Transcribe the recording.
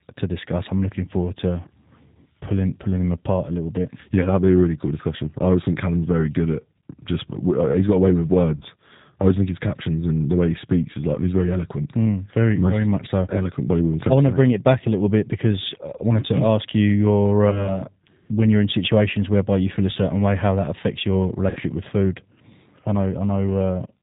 to discuss. I'm looking forward to pulling pulling him apart a little bit. Yeah, that'd be a really cool discussion. I always think Callum's very good at just uh, he's got a way with words. I always think his captions and the way he speaks is like he's very eloquent. Mm, very, Most very much so. Eloquent bodybuilding. I want to bring it back a little bit because uh, I wanted to ask you your when you're in situations whereby you feel a certain way, how that affects your relationship with food. I know, I know, uh,